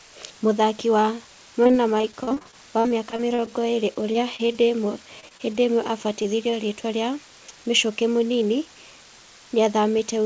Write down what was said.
(Kayũ). Mũthaki wa mwena Maiko, wa mĩaka mĩrongo ĩrĩ, ũrĩa hindĩ ĩmwe abatithĩtio rĩtwa rĩa "Michuki mũnini" nĩathamĩte